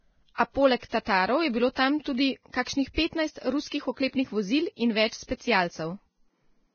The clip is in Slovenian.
A poleg Tatarov je bilo tam tudi kakšnih petnajst ruskih oklepnih vozil in več specialcev.